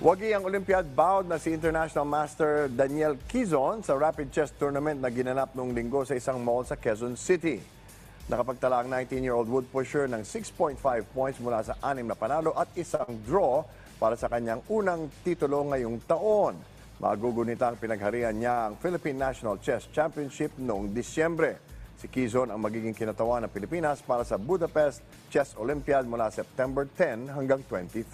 Wagi ang Olympiad bound na si International Master Daniel Kizon sa Rapid Chess Tournament na ginanap noong linggo sa isang mall sa Quezon City. Nakapagtala ang 19-year-old wood pusher ng 6.5 points mula sa anim na panalo at isang draw para sa kanyang unang titulo ngayong taon. Magugunita ang pinagharian niya ang Philippine National Chess Championship noong Disyembre. Si Kizon ang magiging kinatawa ng Pilipinas para sa Budapest Chess Olympiad mula September 10 hanggang 23.